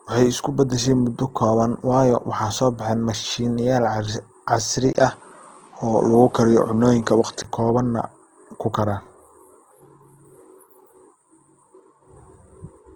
waxey isku bedeshe mudo koban. Wayoo waxa so bahen mashin yaal casri ah oo lagu kariyo cunoyinka waqti kobana kukara.